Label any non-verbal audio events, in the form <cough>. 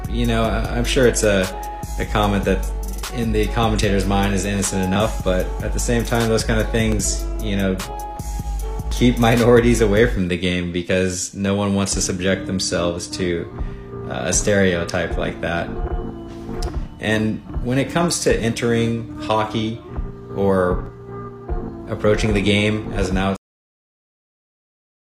you know, I'm sure it's a, a comment that in the commentator's mind is innocent enough, but at the same time, those kind of things, you know, keep <laughs> minorities away from the game because no one wants to subject themselves to uh, a stereotype like that. And when it comes to entering hockey or approaching the game as an walking